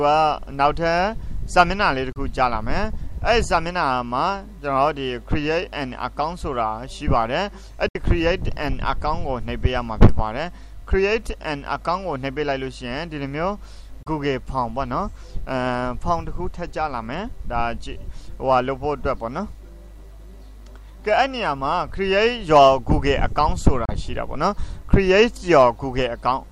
ကနောက်ထပ်စာမျက်နှာလေးတစခုကြာလာမယ်အဲ့စာမျက်နှာမှာကျွန်တော်တို့ဒီ create an account ဆိုတာရှိပါတယ်အဲ့ီ create an account ကိုနှိပ်ပေးရမှာဖြစ်ပါတယ် create an account ကိုနှိပ်ပေးလိုက်လို့ရှိရင်ဒီလိုမျိုး Google Form ပေါ့နော်အဲ Form တစ်ခုထပ်ကြလာမယ်ဒါဟိုဟာလုပ်ဖို့အတွက်ပေါ့နော်ကဲအဲ့နေရာမှာ create your google account ဆိုတရှိတာပေါ့နော် create your google account